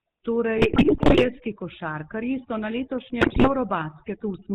Torej izraelski košarkarji so na letošnjem eurobasketu v